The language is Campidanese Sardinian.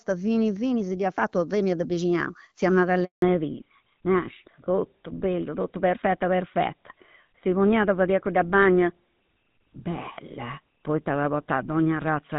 fini fini si dd'iat fatu una femina de bixinau, tzia Maddalena Pinna, nasciu totu bellu totu perfetta perfetta. Si poniat fadiat cudda bagna, bella poita portat donnia arrazz'e